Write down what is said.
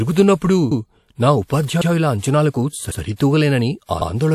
పెరుగుతున్నపుడు, నా ఉపాధ్యాయుల అంచనాలకు సరితూగలేనని ఆందోళనగా